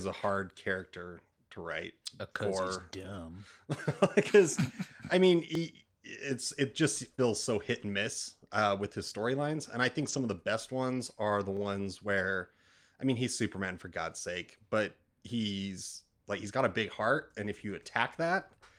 a hard character to write because for... he's dumb. Because, I mean, he, it's it just feels so hit and miss uh, with his storylines, and I think some of the best ones are the ones where, I mean, he's Superman for God's sake, but he's like he's got a big heart, and if you attack that,